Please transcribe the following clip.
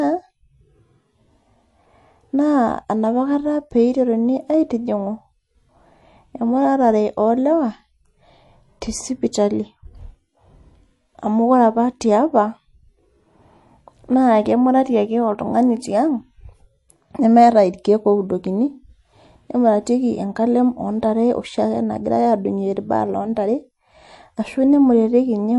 naa enapakata pee eteruni aitiningu emuratare oo lewa tee sipitali amu ore apa tiapa naa kemurati ake oltung'ani tiang nemeeta irkeek oudukoni nemuratikie enkalem oo ntare ashu nemuratikie